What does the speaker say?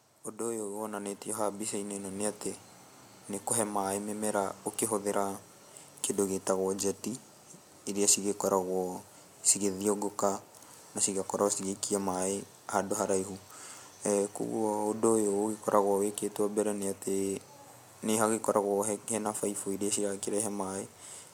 Ũndũ ũyũ wonanĩtio haha mbica-inĩ nĩ atĩ nikũhe maĩ mĩmera ũkĩhũthĩra kĩndũ gĩtagwo njeti, iria cigĩkoragwo cigĩthiũngũka cigakorwo cigĩikia maĩ handũ haraihu. Koguo ũndũ ũyũ ũgĩkoragwo wĩkĩtwo mbere nĩ atĩ nĩhagĩkoragwo he he na baibũ iria cirakĩrehe maĩ,